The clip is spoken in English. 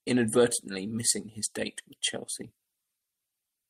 inadvertently missing his date with Chelsee.